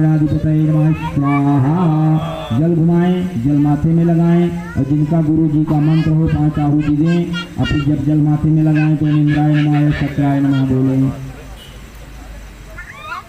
महागणाधिपत नम स्वाहा जल घुमाएं जल माथे में लगाएं और जिनका गुरु जी का मंत्र हो पाँच आहुति दें अपनी जब जल माथे में लगाएं तो इंद्राय नमाय सत्राय नमा बोलें